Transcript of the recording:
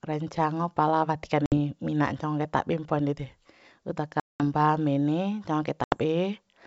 ra ncango pala wati kani mina ncango kai tabe mpoa ndede uta karamba mene ncango kai tab'e